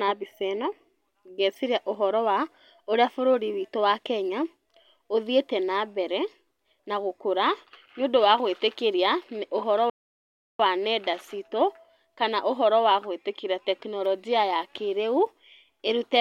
mbica ĩno ngeciria ũhoro wa ũrĩa bũrũri witũ wa Kenya ũthiĩte na mbere, na gũkũra nĩũndũ wa gwĩtĩkĩria ũhoro wa nenda citũ, kana ũhoro wa gwĩtĩkĩra tekinoronjia ya kĩrĩu, ĩrute